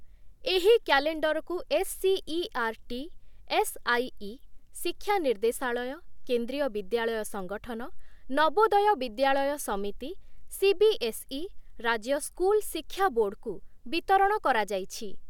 ଏହି କ୍ୟାଲେଣ୍ଡରକୁ SCERT SIE, ଶିକ୍ଷା ନିର୍ଦ୍ଦେଶାଳୟ, କେନ୍ଦ୍ରୀୟ ବିଦ୍ୟାଳୟ ସଂଗଠନ, ନବୋଦୟ ବିଦ୍ୟାଳୟ ସମିତି, ସିବିଏସ୍‌ଇ, ରାଜ୍ୟ ସ୍କୁଲ ଶିକ୍ଷା ବୋର୍ଡ଼୍‌କୁ ବିତରଣ କରାଯାଇଛି ।